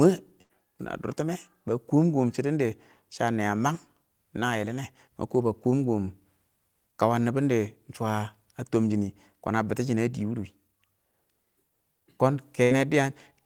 mwɛ, a dʊr tɪmmɛ ba kɔɔm-kɔɔm shɪdɪn dɛ shɪ ə nɛn ə məng ɪng nə yɪlɪn nɛ, mə kɔɔm bə kɔɔm-kɔɔm kəwə nɪbɪn dɛ bɪ shɔ ə tɪmshɪnɪ kɔɔn shɪ ə bɪtɪshɪnɛ ə dɪɪ wʊrɪ kɔɔn kɛnɛ dɪyə